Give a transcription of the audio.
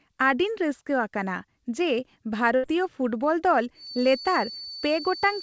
ᱟᱹᱰᱤᱧ ᱨᱟᱹᱥᱠᱟᱹ ᱟᱠᱟᱱᱟ ᱡᱮ ᱵᱷᱟᱨᱚᱛᱤᱭᱟᱹ ᱯᱷᱩᱴᱵᱚᱞ ᱫᱚᱞ ᱞᱮᱛᱟᱲ ᱓ ᱜᱚᱴᱟᱜ ᱴᱨᱚᱯᱷᱤ